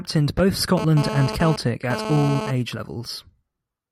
captained both Scotland and Celtic at all age levels.